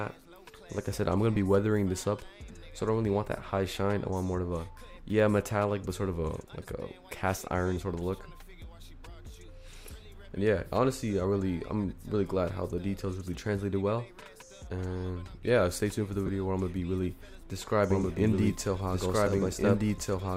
matte like I said I'm gonna be weathering this up so I don't really want that high shine I want more of a yeah metallic but sort of a like a cast iron sort of look and yeah honestly I really I'm really glad how the details really translated well and yeah stay tuned for the video where I'm gonna be really describing in detail how I go step by step